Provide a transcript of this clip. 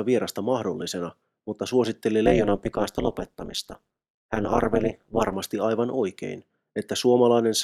vierasta mahdollisena, mutta suositteli leijonan pikaista lopettamista. Hän arveli, varmasti aivan oikein, että suomalainen